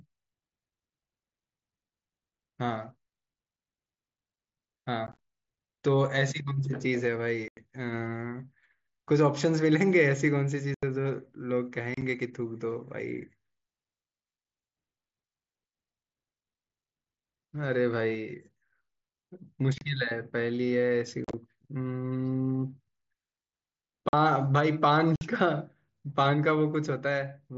हाँ हाँ तो ऐसी कौन सी चीज़ है भाई अ, कुछ ऑप्शंस मिलेंगे ऐसी कौन सी चीज़ है जो लोग कहेंगे कि थूक दो भाई अरे भाई मुश्किल है पहली है ऐसी को हम्म, भाई पान का पान का वो कुछ होता है